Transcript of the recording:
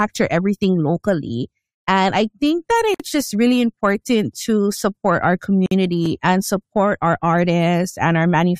everything locally. And I think that it's just really important to support our community and support our artists and our